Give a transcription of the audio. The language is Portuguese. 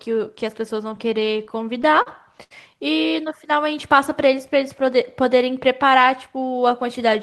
que, o- que as pessoas vão querer convidar. E no final a gente passa pra eles pra eles prode- poderem preparar, tipo, a quantidade